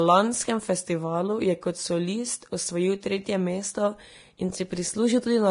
lanskem festivalu je kot solist osvojil tretje mesto in si prislužil tudi